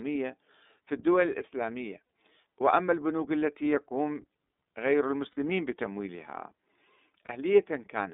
في الدول الإسلامية وأما البنوك التي يقوم غير المسلمين بتمويلها أهلية كانت